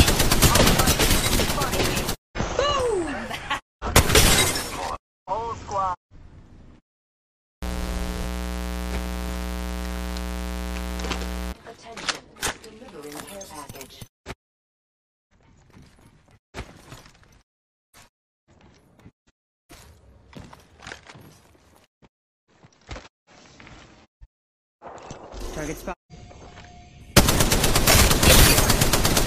Boom! squad. Attention, delivering care package. Target spot.